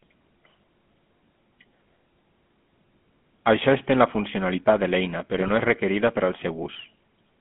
Això estén la funcionalitat de l'eina, però no és requerida per al seu ús.